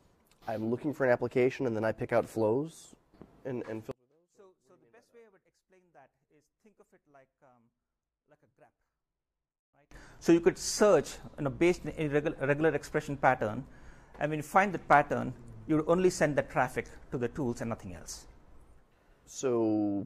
I'm looking for an application and then I pick out flows and, and filter those? So, so the best way that? I would explain that is think of it like, um, like a grep, right? So you could search you know, based on a regular expression pattern, and when you find the pattern, you only send the traffic to the tools and nothing else. So